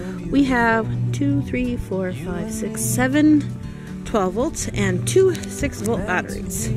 We have two, three, four, five, six, seven 12 volts and two 6 volt batteries.